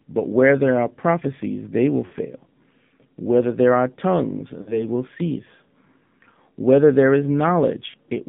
but where there are prophecies, they will fail. Whether there are tongues, will cease. Whether there is knowledge, it